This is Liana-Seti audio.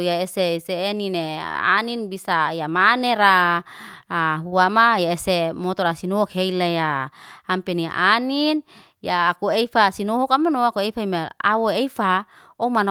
ya ese ese eni ne anin bisa ya manera. hua ma ya ese motora sinohok se leya, ampe nia anin, ya aku eifa sinohok kaman, aku eifa ime aw efaa omano